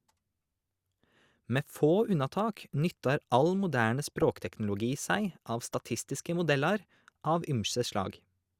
Med få unnatak nyttar all moderne språkteknologi seg av statistiske modellar av ymse slag.